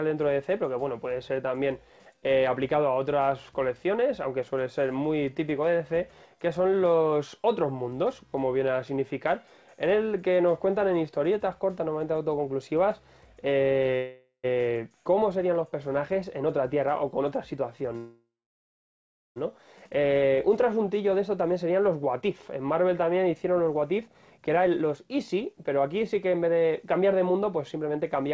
dentro de DC, pero que bueno, puede ser también eh, aplicado a otras colecciones, aunque suele ser muy típico de DC, que son los otros mundos, como viene a significar, en el que nos cuentan en historietas cortas, normalmente autoconclusivas, eh, cómo serían los personajes en otra tierra o con otra situación, ¿no? Eh, un trasuntillo de eso también serían los What En Marvel también hicieron los What que eran los Easy, pero aquí sí que en vez de cambiar de mundo, pues simplemente cambiaban